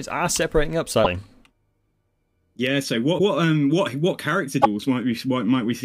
are separating up slightly. Yeah. So what what um what what character jewels might we what might we see